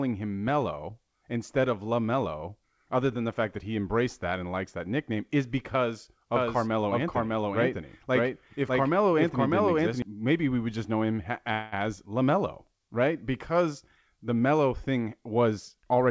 him Mellow instead of La Lamelo, other than the fact that he embraced that and likes that nickname, is because of Carmelo Anthony, right? Like if Carmelo Anthony didn't exist, maybe we would just know him ha- as LaMelo, right? Because the mellow thing was already